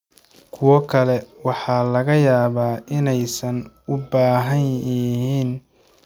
Kuwo kale waxaa laga yaabaa inaysan u baahnayn